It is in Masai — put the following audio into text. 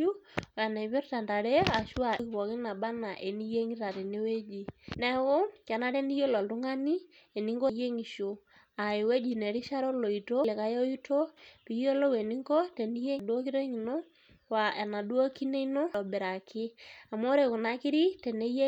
naipirta ntare ashuu [aa] entoki pooki nabaa anaa eniyieng'ita tenewueji. Neaku kenare niyiolo oltungani eninko teniyieng'isho, [aa] ewueji nerishare oloito olikae oito piiyolou eninko teniyieng' enaduo kiteng' ino oaa enaduo kine ino aitobiraki, amu ore kuna kiri teniyieng'i